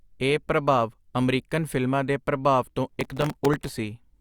ਇਹ ਪ੍ਰਭਾਵ ਅਮਰੀਕਨ ਫਿਲਮਾਂ ਦੇ ਪ੍ਰਭਾਵ ਤੋਂ ਇਕਦਮ ਉਲਟ ਸੀ.